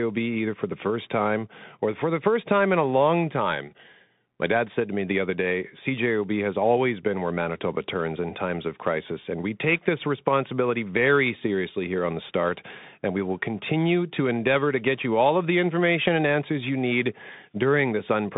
either for the first time or for the first time in a long time. My dad said to me the other day, CJOB has always been where Manitoba turns in times of crisis, and we take this responsibility very seriously here on the start, and we will continue to endeavor to get you all of the information and answers you need during this